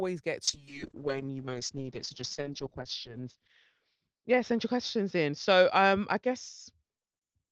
always get to you when you most need it so just send your questions yeah, send your questions in. So um, I guess